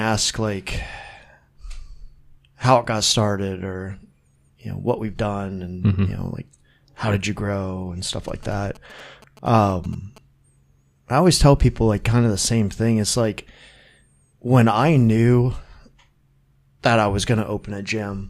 ask like how it got started or you know what we've done and mm-hmm. you know like how did you grow and stuff like that um i always tell people like kind of the same thing it's like when i knew that i was going to open a gym